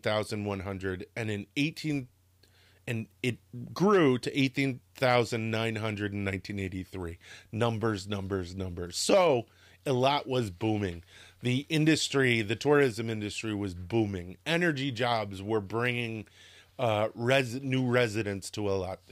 13,100. And in 18, and it grew to 18,900 in 1983. Numbers, numbers, numbers. So Elat was booming. The industry, the tourism industry was booming. Energy jobs were bringing uh, res- new residents to Elat.